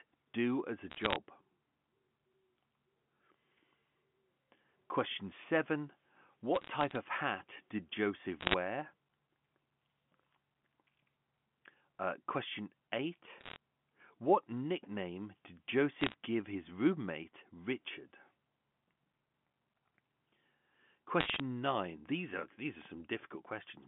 do as a job? Question 7. What type of hat did Joseph wear? Uh, question 8. What nickname did Joseph give his roommate, Richard? Question 9. These are, these are some difficult questions,